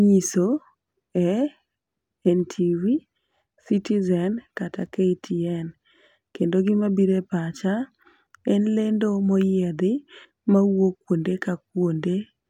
minyiso e NTV, citizen, kata KTN. Kendo gima bire pacha en lendo moyiedhi mawuok kuonde ka kuonde